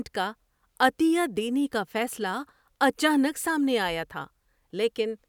کا عطیہ دینے کا فیصلہ اچانک سامنے آیا تھا، لیکن